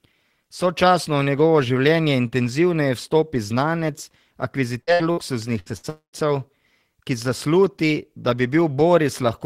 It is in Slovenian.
Sočasno v njegovo življenje intenzivneje vstopi znanec, akviziter luksuznih sesalcev, ki zasluti, da bi bil Boris lahko